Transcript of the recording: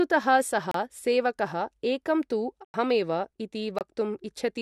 सः सेवकःएकं तु अहमेव इति वक्तुम् इच्छति